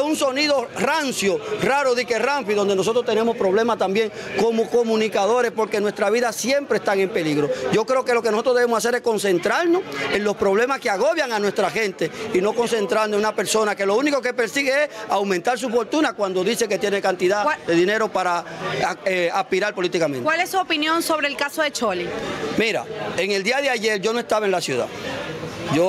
un sonido rancio, raro, de que rampi, donde nosotros tenemos problemas también como comunicadores porque nuestra vida siempre está en peligro. Yo creo que lo que nosotros debemos hacer es concentrarnos en los problemas que agobian a nuestra gente y no concentrarnos en una persona que lo único que persigue es aumentar su fortuna cuando dice que tiene cantidad de dinero para eh, aspirar políticamente. ¿Cuál es su opinión sobre el caso de Choli? Mira, en el día de ayer yo no estaba en la ciudad.